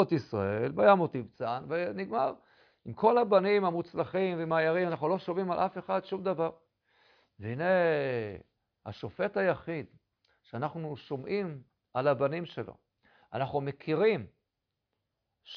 ישראל, וימות יבצן, ונגמר. עם כל הבנים המוצלחים ועם הירים, אנחנו לא שומעים על אף אחד שום דבר. והנה, השופט היחיד שאנחנו שומעים על הבנים שלו, אנחנו מכירים